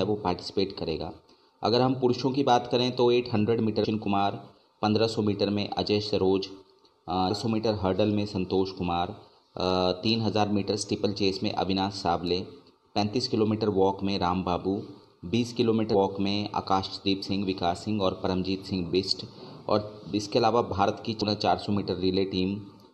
है वो पार्टिसिपेट करेगा अगर हम पुरुषों की बात करें तो 800 मीटर कृष्ण कुमार 1500 मीटर में अजय सरोज 400 मीटर हर्डल में Santosh Kumar 3000 metre steeplechase में अविनाश सावले 35 किलोमीटर वॉक में राम बाबू 20 किलोमीटर वॉक में आकाशदीप सिंह विकास सिंह और परमजीत सिंह बिस्ट और इसके अलावा भारत की गुना चार सौ मीटर रिले टीम